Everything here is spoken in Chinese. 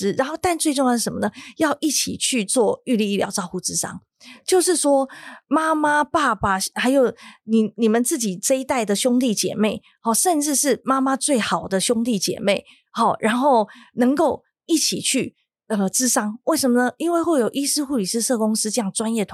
然后但最重要是什么呢？要一起去做育立医疗照护智商，就是说妈妈、爸爸，还有你你们自己这一代的兄弟姐妹，好，甚至是妈妈最好的兄弟姐妹，好，然后能够一起去。呃，智商为什么呢？因为会有医师、护理师、社工师这样专业